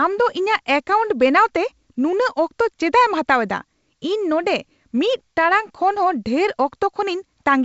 ᱟᱢ ᱫᱚ ᱤᱧᱟᱜ ᱣᱠᱟᱣᱩᱱᱴ ᱵᱮᱱᱟᱣᱛᱮ ᱱᱩᱱᱟᱹᱜ ᱚᱠᱛᱚ ᱪᱮᱫᱟᱜ ᱮᱢ ᱦᱟᱛᱟᱣ ᱮᱫᱟ ? ᱤᱧ ᱱᱚᱸᱰᱮ ᱢᱤᱫ ᱴᱟᱲᱟᱝ ᱠᱷᱚᱱ ᱦᱚᱸ ᱰᱷᱮᱨ ᱚᱠᱛᱚ ᱠᱷᱚᱱᱤᱧ